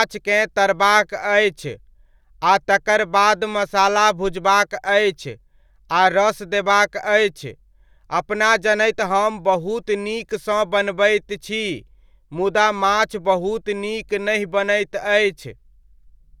माछकेँ तरबाक अछि आ तकर बाद मसाला भुजबाक अछि आ रस देबाक अछि, अपना जनैत हम बहुत नीकसँ बनबैत छी मुदा माछ बहुत नीक नहि बनैत अछि।